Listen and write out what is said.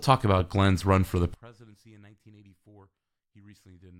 talk about Glenn's run for the presidency in 1984. He recently did an